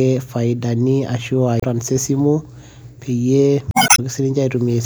ifaidani ashu aa importants esimu, peyie sii ninche aitumia